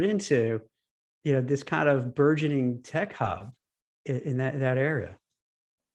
into, you know, this kind of burgeoning tech hub in, in that that area?